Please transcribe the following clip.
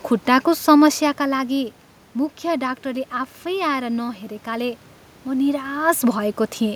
खुट्टाको समस्याका लागि मुख्य डाक्टरले आफैँ आएर नहेरेकाले म निराश भएको थिएँ।